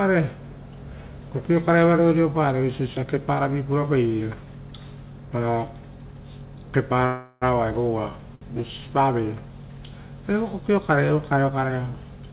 kokiokare okare aiava reoreo parai oisio osia keparavi pura paiveira, vova kopara uva usi paveira. Evo kokiokare okarea